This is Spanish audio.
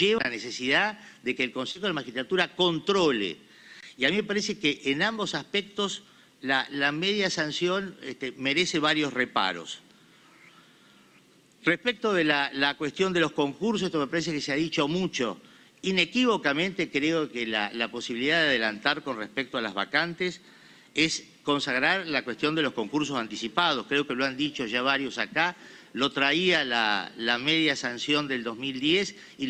la necesidad de que el Consejo de la Magistratura controle. Y a mí me parece que en ambos aspectos la, media sanción este, merece varios reparos. Respecto de la, cuestión de los concursos, esto me parece que se ha dicho mucho. Inequívocamente creo que la, posibilidad de adelantar con respecto a las vacantes es consagrar la cuestión de los concursos anticipados. Creo que lo han dicho ya varios acá. Lo traía la, la media sanción del 2010 y